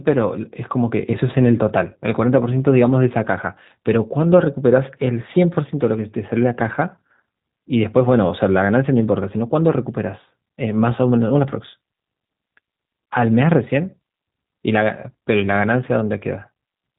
pero es como que eso es en el total, el cuarenta por ciento digamos de esa caja. Pero cuando recuperas el 100% de lo que te salió la caja, y después, bueno, o sea, la ganancia no importa, sino cuando recuperas eh, más o menos una prox. Al mes recién, y la, ga- pero ¿y la ganancia dónde queda?